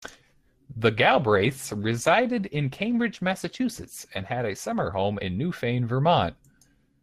The Galbraiths resided in Cambridge, Massachusetts, and had a summer home in Newfane, Vermont.